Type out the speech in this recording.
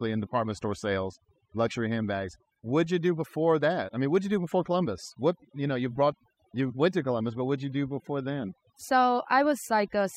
in department store sales, luxury handbags. What'd you do before that? I mean, what'd you do before Columbus? What you know you brought you went to Columbus, but what'd you do before then? So I was like a uh,